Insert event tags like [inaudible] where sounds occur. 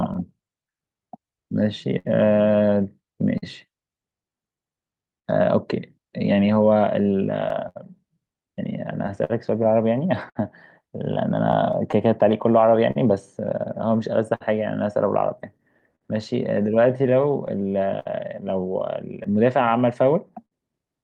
آه. ماشي آه ماشي آه أوكي يعني هو يعني انا هسألك سؤال بالعربي يعني [laughs] لان انا كده كده التعليق كله عربي يعني بس آه، هو مش ألذ حاجه يعني انا هسأله بالعربي يعني ماشي آه، دلوقتي لو ال- لو المدافع عمل فاول